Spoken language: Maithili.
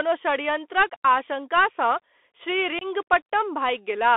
कोनो षड्यंत्रक आशंकासँ श्रीरिंगपट्टम भागि गेलाह।